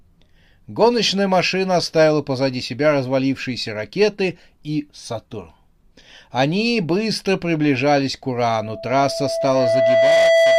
Гоночная машина оставила позади себя развалившиеся ракеты и Сатурн. Они быстро приближались к Урану. Трасса стала загибаться,